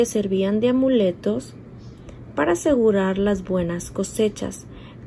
servían de amuletos para asegurar las buenas cosechas.